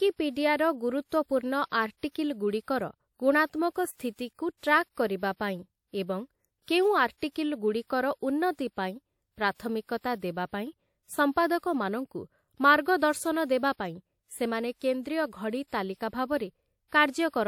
ୱିକିପିଡିଆର ଗୁରୁତ୍ୱପୂର୍ଣ୍ଣ ଆର୍ଟିକିଲଗୁଡ଼ିକର ଗୁଣାତ୍ମକ ସ୍ଥିତିକୁ ଟ୍ରାକ୍ କରିବା ପାଇଁ ଏବଂ କେଉଁ ଆର୍ଟିକିଲଗୁଡ଼ିକର ଉନ୍ନତି ପାଇଁ ପ୍ରାଥମିକତା ଦେବା ପାଇଁ ସଂପାଦକମାନଙ୍କୁ ମାର୍ଗଦର୍ଶନ ଦେବା ପାଇଁ ସେମାନେ କେନ୍ଦ୍ରୀୟ ଘଡ଼ି ତାଲିକା ଭାବରେ କାର୍ଯ୍ୟ